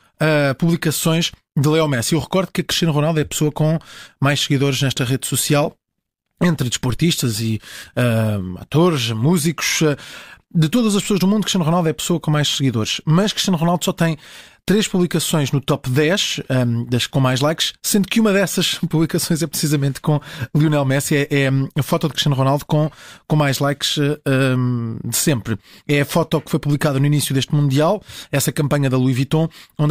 uh, publicações de Leo Messi. Eu recordo que a Cristiano Ronaldo é a pessoa com mais seguidores nesta rede social, entre desportistas e uh, atores, músicos. Uh, de todas as pessoas do mundo, Cristiano Ronaldo é a pessoa com mais seguidores. Mas Cristiano Ronaldo só tem três publicações no top 10 um, das com mais likes, sendo que uma dessas publicações é precisamente com Lionel Messi, é, é hum, a foto de Cristiano Ronaldo com, com mais likes uh, um, de sempre. É a foto que foi publicada no início deste Mundial, essa campanha da Louis Vuitton, onde